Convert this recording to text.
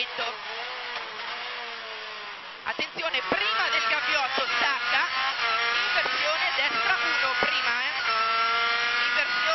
attenzione prima del gabbiotto stacca inversione destra 1 prima eh? inversione